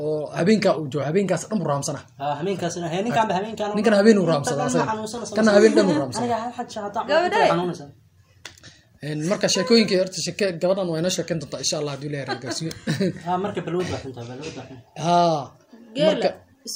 oo habeenkaa uu joogo habeenkaas dhan buu raamsana ninkan habeen uu raamsada kana habeen dhan uu raamsada marka sheekooyinka horta sheke gabadhan waa inoo sheekeyn doontaa insha allah haduu ilahay raagaarsiiyo ah, marka balwad baa xuntaa balwad baa xuntaa haa ah, geela